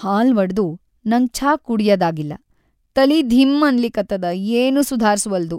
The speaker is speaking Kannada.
ಹಾಲ್‌ ವಡದು ನಂಗ್ ಛಾ ಕುಡ್ಯದಾಗಿಲ್ಲ, ತಲಿ ಧೀಂ ಅನ್ಲಿಕತ್ತದ ಏನೂ ಸುಧಾರ್ಸವಲ್ದು.